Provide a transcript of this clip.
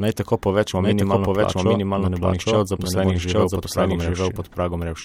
Naj tako povečamo minimalno plačo, da ne bo nihče od zaposlenih živel pod pragom